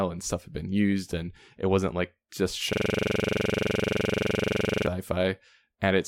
and stuff had been used and it wasn't like just shiny sci-fi at its